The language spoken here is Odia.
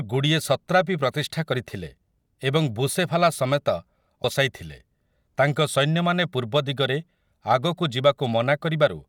ଗୁଡ଼ିଏ ସତ୍ରାପି ପ୍ରତିଷ୍ଠା କରିଥିଲେ ଏବଂ 'ବୁସେଫାଲା' ସମେତ ବସାଇଥିଲେ, ତାଙ୍କ ସୈନ୍ୟମାନେ ପୂର୍ବ ଦିଗରେ ଆଗକୁ ଯିବାକୁ ମନା କରିବାରୁ